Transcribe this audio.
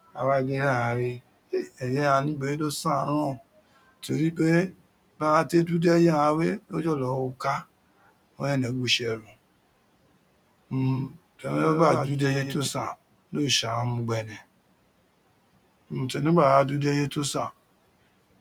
Awa gin ira ghan we tere ghan ubowe di o san ren teri ubowe biri aghan te do udo aghan we e goje wp ukw were ene wo utse ro urun tere gba wa do udo eye to san do nitse wa mu gbe be utun tere wa gba do udo eye to san